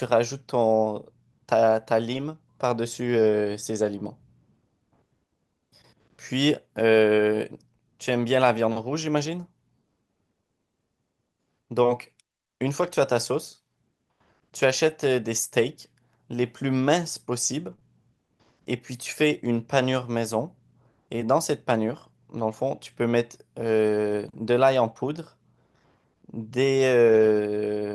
rajoutes ton, ta, ta lime par-dessus euh, ces aliments. Puis euh, tu aimes bien la viande rouge, j'imagine? Donc, une fois que tu as ta sauce, tu achètes euh, des steaks les plus minces possibles, et puis tu fais une panure maison. Et dans cette panure, dans le fond, tu peux mettre euh, de l'ail en poudre, des, euh,